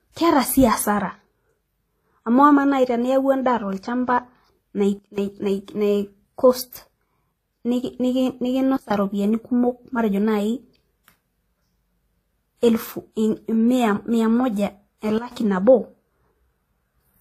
keeta sii asara. amu amaa naaji teniyaia edaa tolchampa, nai cost nikinosa. Ropiyiani kumok .matejo naaji, elaki nabo.